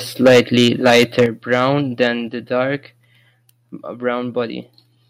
slightly lighter brown than the dark brown body.